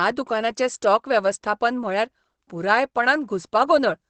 ह्या दुकानाचें स्टॉक वेवस्थापन म्हळ्यार पुरायपणान घुसपागोंदळ.